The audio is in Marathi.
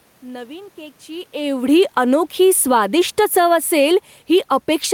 नवीन केकची एवढी अनोखी स्वादिष्ट चव असेल ही अपेक्षाच